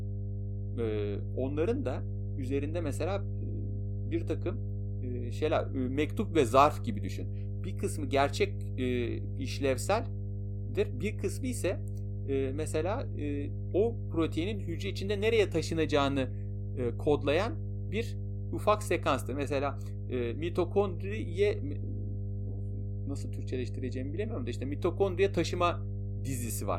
E, onların da üzerinde mesela bir takım şeyler mektup ve zarf gibi düşün. Bir kısmı gerçek işlevseldir. Bir kısmı ise mesela o proteinin hücre içinde nereye taşınacağını kodlayan bir ufak sekanstır. Mesela mitokondriye nasıl Türkçeleştireceğimi bilemiyorum da işte mitokondriye taşıma dizisi var